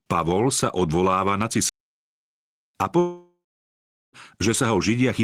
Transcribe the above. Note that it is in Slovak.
Pavol sa odvoláva na cisára. Apoštol že sa ho Židia